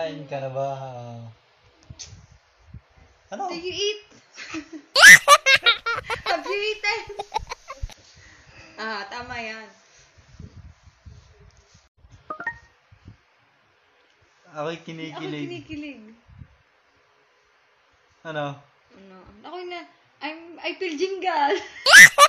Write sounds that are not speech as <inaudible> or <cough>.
Kumain ka na ba? Ano? Did you eat? <laughs> Abitin! ah, tama yan. Ako'y Ako'y kinikilig. kinikilig. Ano? Ano? Ako na, I'm, I feel jingle.